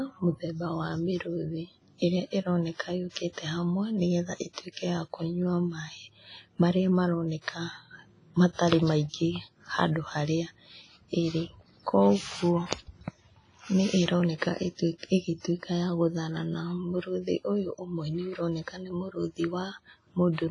mũthemba wa mĩrũthi. Ĩrĩa ĩroneka yũkĩte hamwe, nĩgetha ĩtuĩke ya kũnyua maaĩ, marĩa maroneka matarĩ maingĩ handũ harĩa ĩrĩ. Kũguo, nĩ ĩroneka ĩgĩtuĩka ya gũtharana. Mũrũthi ũyũ ũmwe nĩ ũroneka nĩ mũrũthi wa mũndũrũme,